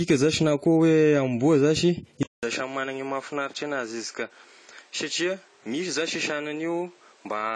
zashy na koa hoe gn'amboa zashy, izy da samy magnany mahafinaritry anazy izy ka, satria misy zashy e sanagny io mba